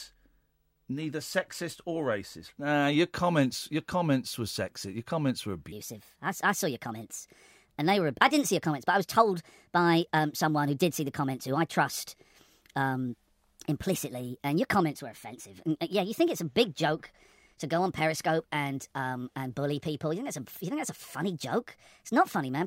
Neither sexist or racist. Nah, your comments, your comments were sexist. Your comments were abusive. I, I saw your comments, and they were. I didn't see your comments, but I was told by um, someone who did see the comments, who I trust um, implicitly, and your comments were offensive. And, uh, yeah, you think it's a big joke to go on Periscope and um, and bully people. You think that's a you think that's a funny joke? It's not funny, man.